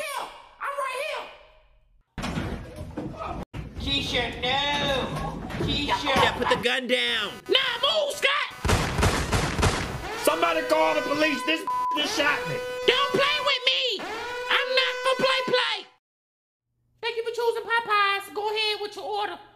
you ain't gotta look baby. I'm right here. I'm right here. Keisha, no. Keisha. Yeah, put the gun down. Nah, move, Scott. Somebody call the police. This just shot me. Don't play with me. I'm not for play play. Thank you for choosing Popeyes. Go ahead with your order.